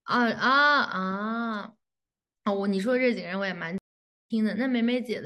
啊啊啊！啊，我你说这几个人我也蛮听的。那梅梅姐的，